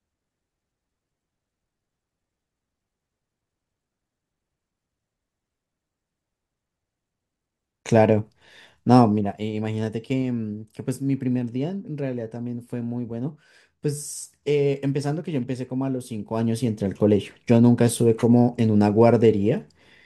Claro. No, mira, eh, imagínate que, mm, que, pues mi primer día en en realidad también fue muy bueno. Pues eh, empezando que yo empecé como a los cinco años y entré al colegio. Yo nunca estuve como en una guardería.